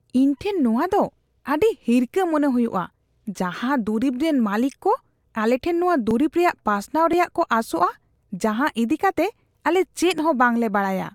ᱤᱧ ᱴᱷᱮᱱ ᱱᱚᱶᱟ ᱫᱚ ᱟᱹᱰᱤ ᱦᱤᱨᱠᱷᱟᱹ ᱢᱚᱱᱮ ᱦᱩᱭᱩᱜᱼᱟ, ᱡᱟᱦᱟᱸ ᱫᱩᱨᱤᱵ ᱨᱮᱱ ᱢᱟᱹᱞᱤᱠ ᱠᱚ ᱟᱞᱮᱴᱷᱮᱱ ᱱᱚᱶᱟ ᱫᱩᱨᱤᱵ ᱨᱮᱭᱟᱜ ᱯᱟᱥᱱᱟᱣ ᱨᱮᱭᱟᱜ ᱠᱚ ᱟᱥᱚᱜᱼᱟ ᱡᱟᱦᱟᱸ ᱤᱫᱤᱠᱟᱛᱮ ᱟᱞᱮ ᱪᱮᱫ ᱦᱚᱸ ᱵᱟᱝᱞᱮ ᱵᱟᱰᱟᱭᱟ ᱾